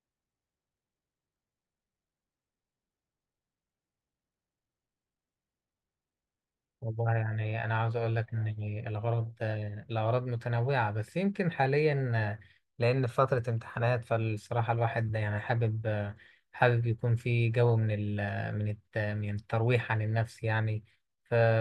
والله يعني أنا عاوز أقول لك إن الغرض الأغراض متنوعة بس يمكن حاليا آه، لأن فترة امتحانات فالصراحة الواحد يعني حابب آه، حابب يكون في جو من ال من الت من الترويح عن النفس يعني